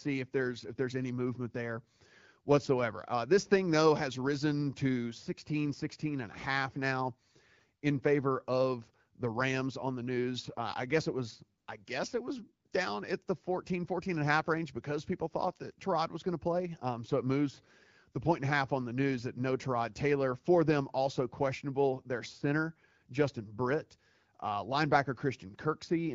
see if there's if there's any movement there whatsoever. Uh, this thing though has risen to 16, 16 and a half now in favor of the Rams on the news. Uh, I guess it was I guess it was down at the 14, 14 and a half range because people thought that Tyrod was going to play. Um, so it moves the point and a half on the news that no Tyrod Taylor. For them, also questionable their center, Justin Britt, uh, linebacker Christian Kirksey,